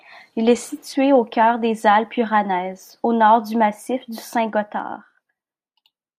Il est situé au cœur des Alpes uranaises, au nord du massif du Saint-Gothard.